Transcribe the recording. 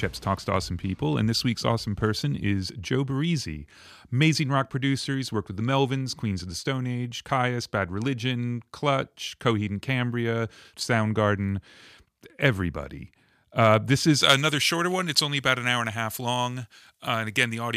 Scheps Talks to Awesome People. And this week's awesome person is Joe Barresi. Amazing rock producer. He's worked with the Melvins, Queens of the Stone Age, Kyuss, Bad Religion, Clutch, Coheed and Cambria, Soundgarden, everybody. Uh, this is another shorter one. It's only about an hour and a half long. Uh, and again, the audio